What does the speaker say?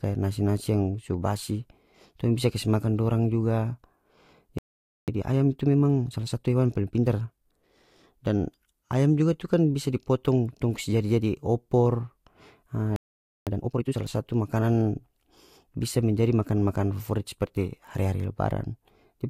kaya nasi-nasi yang su basi tong bisa kase makan dorang juga jadi ayam tu memang sala satu hewan yang paling pintar dan ayam juga tu kan bisa di potong tong kas jadi-jadi opor nah dan opor itu sala satu makanan bisa menjadi makanan-makanan fovorit seperti hari-hari lebaran depe